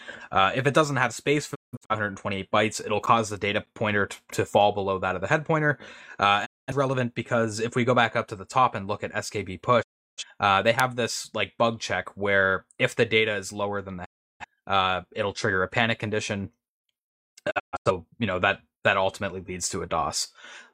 uh, if it doesn't have space for those 528 bytes it'll cause the data pointer t- to fall below that of the head pointer uh, relevant because if we go back up to the top and look at skb push uh, they have this like bug check where if the data is lower than the uh, it'll trigger a panic condition uh, so you know that that ultimately leads to a DOS.